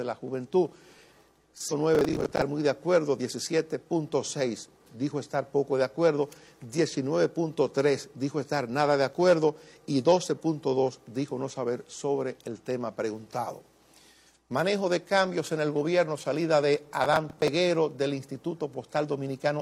la Juventud. 50.9 dijo estar muy de acuerdo, 17.6 dijo estar poco de acuerdo, 19.3 dijo estar nada de acuerdo y 12.2 dijo no saber sobre el tema preguntado. Manejo de cambios en el gobierno, salida de Adán Peguero del Instituto Postal Dominicano